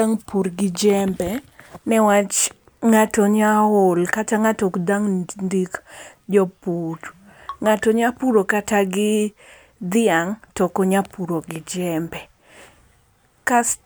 dang' pur gi jembe ni wach ng'ato nya ol. Kata ng'ato ok dang' ndik jopur. Ng'ato nyapuro kata gi dhiang' to ok onya puro gi jembe. Kasto,